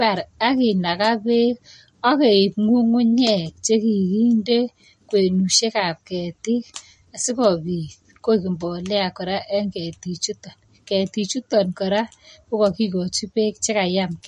imbar agi naga peek, ageib ng'ung'unyek che kikinde.